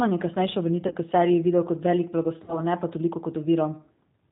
je kasnejšo vrnitev k seriji videl kot velik blagoslov, ne pa toliko kot oviro.